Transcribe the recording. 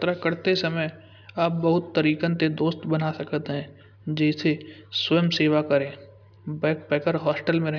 करते समय आप बहुत तरीके से दोस्त बना सकता है। जैसे स्वंयसेवा करें बैक पैकर हॉस्टल में